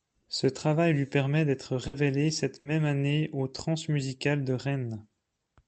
Ce travail lui permet d'être révélée cette même année aux Transmusicales de Rennes.